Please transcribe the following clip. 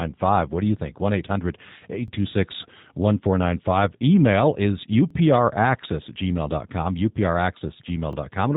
What do you think? 1 800 826 1495. Email is upraccess at gmail.com, upraccess at gmail.com. And